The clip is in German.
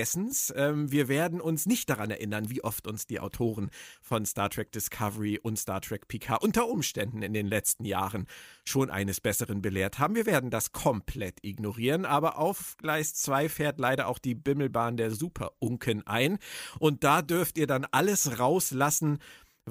Vergessens. Ähm, wir werden uns nicht daran erinnern, wie oft uns die Autoren von Star Trek Discovery und Star Trek Picard unter Umständen in den letzten Jahren schon eines Besseren belehrt haben. Wir werden das komplett ignorieren, aber auf Gleis 2 fährt leider auch die Bimmelbahn der Superunken ein. Und da dürft ihr dann alles rauslassen,